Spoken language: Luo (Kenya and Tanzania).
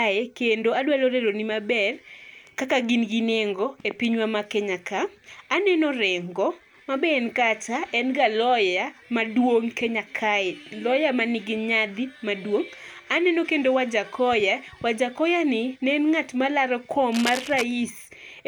kendo adwaro leroni maber kaka in gi nengo e pinywa ma Kenya ka. Aneno Orengo ma be en kacha ma en ga lawyer maduong' Kenya kae, lawyer manigi nyadhi maduong'. Aneno kendo Wajakoya, Wajakoya ni ne en ng'at malaro kom mar rais